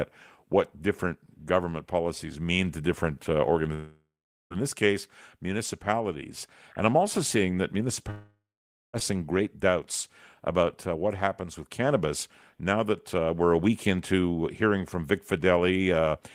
what different government policies mean to different uh, organizations, in this case, municipalities. And I'm also seeing that municipalities expressing great doubts about uh, what happens with cannabis now that uh, we're a week into hearing from Vic Fedeli uh,